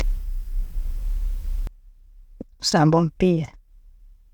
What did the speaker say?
kusamba omupiira.